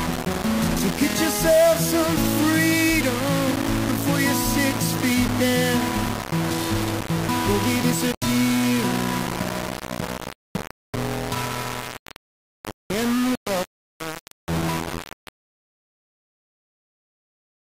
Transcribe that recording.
Get yourself some freedom before you're six feet down. Go be disappearing like Henry Box Brown.